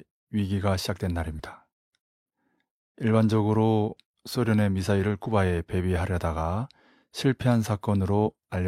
위기가 시작된 날입니다. 일반적으로 소련의 미사일을 쿠바에 배비하려다가 실패한 사건으로 알려져